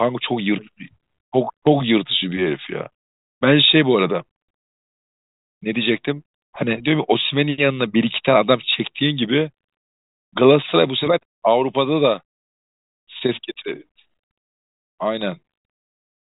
Kanka çok yırtıcı. Çok, çok yırtıcı bir herif ya. Ben şey bu arada ne diyecektim? Hani diyorum ya Osimhen'in yanına bir iki tane adam çektiğin gibi Galatasaray bu sefer Avrupa'da da ses getirdi. Aynen.